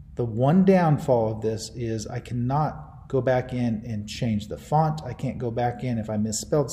The one downfall of this is I cannot go back in and change the font. I can't go back in if I misspelled